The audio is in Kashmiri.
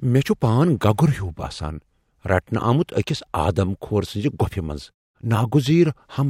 مے٘ چُھ پان گگُر ہیوٗ باسان ، رٹنہٕ آمُت اكِس آدم كھور سنزِ گوفہِ منز ، ناگُزیر